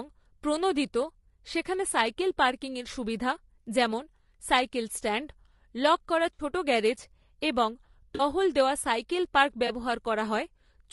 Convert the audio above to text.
প্রণোদিত, সেখানে সাইকেল পার্কিংয়ের সুবিধা যেমন সাইকেল স্ট্যান্ড, লক করা ছোট গ্যারেজ এবং টহল দেওয়া সাইকেল পার্ক ব্যবহার করা হয়